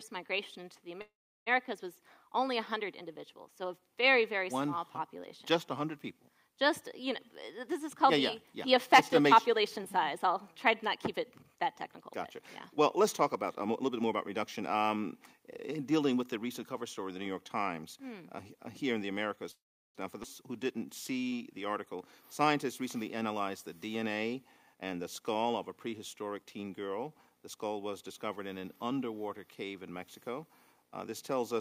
migration into the Americas was only 100 individuals. So a very, very One, small population. Just 100 people. Just, you know, this is called yeah, the, yeah, the effective population mm-hmm. size. I'll try to not keep it that technical. Gotcha. Well, let's talk about um, a little bit more about reduction. Um, eh, dealing with the recent cover story of the New York Times hmm. uh, uh, here in the Americas. Now, for those who didn't see the article, scientists recently analyzed the DNA and the skull of a prehistoric teen girl. The skull was discovered in an underwater cave in Mexico. Uh, this tells